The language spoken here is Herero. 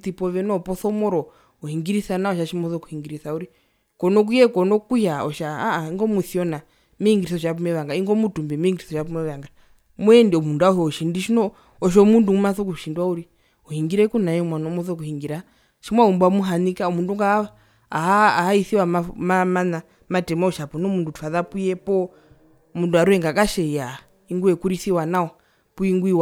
pove noho opose omoro ohingirisa nawa otja tjimoso kuhingirisa uriri konokuya konokuya aa otja ingwi omusiona mehingirisa otja pumevanga ingwi omutumbe mehingirisa otja pumevanga moende omundu auhe otjindi tjino otjomundu ngumaso kutjindwa uriri ohingire kunaye momwano mbumoso kuhingira tjimwazumbo amuhanika omundu ngo aha aha ahaisiwa ma mana matemwa kutja hapo nu omundu twaza puye poo omundu aruhe ngakatje yaa ingwi wekurisiwa nawa poo ingwi